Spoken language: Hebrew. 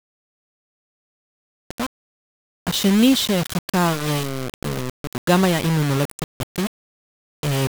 שלו. השני שחקר, אה, אה, זאת אומרת, הוא גם היה אימונולוג צרפתי, אה,